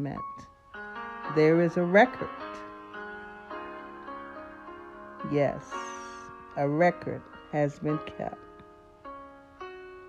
There is a record. Yes, a record has been kept,